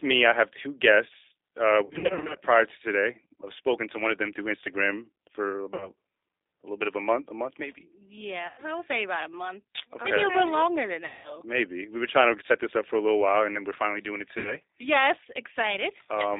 me, I have two guests. Uh, we've never met prior to today. I've spoken to one of them through Instagram for about a little bit of a month, a month maybe. Yeah, I would say about a month. Okay. Maybe a little bit longer than though. Maybe. We have been trying to set this up for a little while and then we're finally doing it today. Yes, excited. Um,